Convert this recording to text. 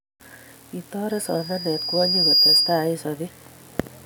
kitoret somanee kwonyik kutestai en sobee